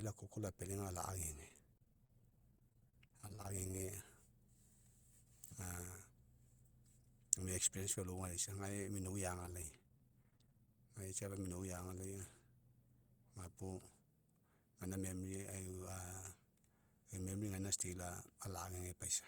lakoko lapealai aga ala'agege, ala'agege gome experience felo gae aisa gae minou eagalai. Gae safa minou eagalai gapuo gaina memory e'u e'u memory gaina still ala'agege paisa,